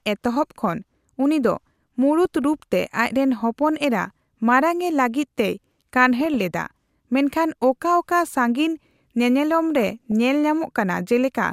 ᱮᱛᱚᱦᱚᱵ ᱠᱷᱚᱱ, ᱩᱱᱤᱫᱚ ᱢᱩᱬᱩᱛ ᱨᱩᱯ ᱛᱮ ᱟᱡᱨᱤᱱ ᱦᱚᱯᱚᱱ ᱮᱨᱟ ᱢᱟᱨᱟᱝ ᱮ ᱞᱟᱹᱜᱤᱫ ᱛᱮᱭ ᱠᱟᱱᱦᱮᱲ ᱞᱮᱫᱟ, ᱢᱮᱱᱠᱷᱟᱱ ᱚᱠᱟᱼᱚᱠᱟ ᱥᱟᱹᱜᱤᱧ ᱧᱮᱱᱮᱞᱚᱢ ᱨᱮ ᱧᱮᱞ ᱧᱟᱢᱚᱜ ᱠᱟᱱᱟ, ᱡᱮᱞᱮᱠᱟ